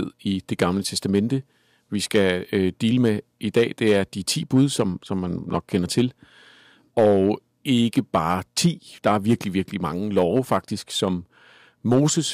i det gamle testamente, vi skal øh, dele med i dag, det er de 10 bud, som, som man nok kender til. Og ikke bare 10, der er virkelig, virkelig mange love faktisk, som Moses